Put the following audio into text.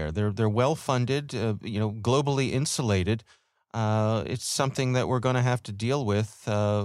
They're they're well funded, uh, you know, globally insulated. Uh, it's something that we're going to have to deal with uh,